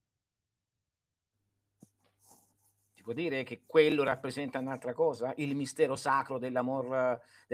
può dire che quello rappresenta un'altra cosa? Il mistero sacro dell'amor,